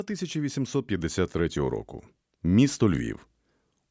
1853 року. Місто Львів.